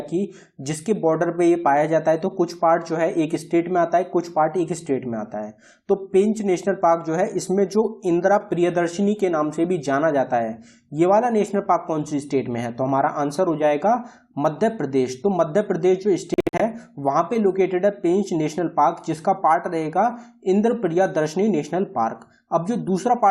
की जिसके बॉर्डर पे ये पाया जाता है तो कुछ पार्ट जो है एक स्टेट में आता है कुछ पार्ट एक स्टेट में आता है तो पिंच नेशनल पार्क जो है इसमें जो इंदिरा प्रियदर्शिनी के नाम से भी जाना जाता है ये वाला नेशनल पार्क कौन सी स्टेट में है तो हमारा आंसर हो जाएगा मध्य प्रदेश तो मध्य प्रदेश जो स्टेट है वहां पे लोकेटेड है पेंच नेशनल पार्क जिसका पार्ट रहेगा इंद्रप्रिया दर्शनी नेशनल पार्क अब जो दूसरा